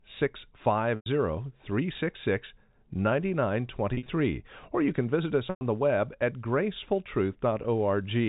650 366 9923, or you can visit us on the web at gracefultruth.org.